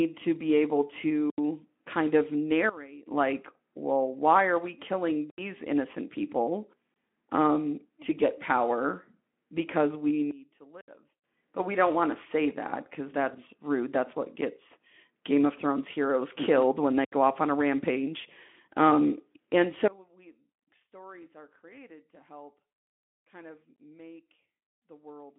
to be able to kind of narrate, like, well, why are we killing these innocent people um, to get power? Because we need to live. But we don't want to say that because mm-hmm. that's rude. That's what gets Game of Thrones heroes mm-hmm. killed when they go off on a rampage. Um, and so we stories are created to help kind of make the world